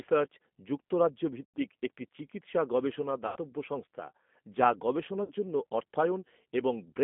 research যুক্তরাজ্য ভিত্তিক একটি চিকিৎসা গবেষণা দাতব্য সংস্থা যা গবেষণার জন্য অর্থায়ন, এবং